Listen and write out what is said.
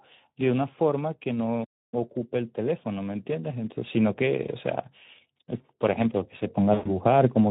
de una forma que no ocupe el teléfono, ¿me entiendes? Entonces, sino que, o sea, eh, por ejemplo, que se ponga dibujar, como tú